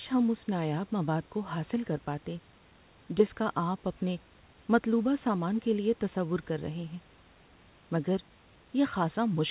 ہم اس نایاب مواد کو حاصل کر پاتے جس کا آپ اپنے مطلوبہ سامان کے لیے تصور کر رہے ہیں، مگر یہ خاصا